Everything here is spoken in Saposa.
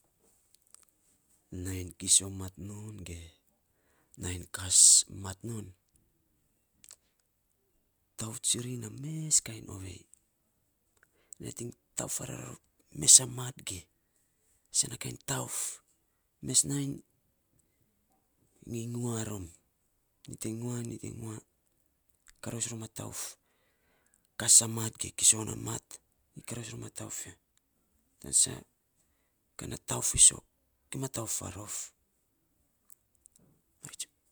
Nainy kiso mat non ge kiso mat non, tauf tsuri na meskain ovei. Nating tauf fa rei ror mes a mat ge sen na kind tauf mes nainy nyi nua rom karous rom a tauf kas amat ge kiso na mat nyi karous rom ma tauf ya tau sa kana tauf fisok. Ki ma tauf fa rof.